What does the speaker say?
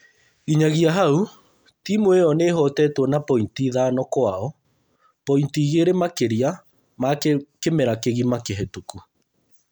Nginyagia hau timũ ĩyo nĩĩhotetwo na pointi ithano kwao, pointi igĩrĩ makĩria ma kĩmera kĩgima kĩhetũku